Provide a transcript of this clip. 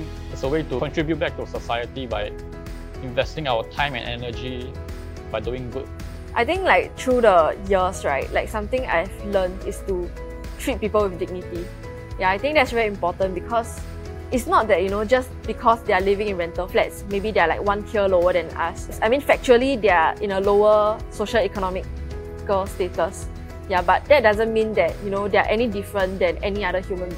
it's a way to contribute back to society by investing our time and energy by doing good. I think like through the years, right, like something I've learned is to treat people with dignity. Yeah, I think that's very important because it's not that, you know, just because they are living in rental flats, maybe they're like one tier lower than us. I mean, factually, they are in a lower social economic status. Yeah, but that doesn't mean that, you know, they are any different than any other human